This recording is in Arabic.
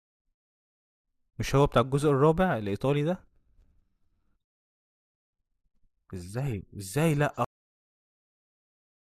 مش هو بتاع الجزء الرابع الايطالي ده ازاي ازاي لا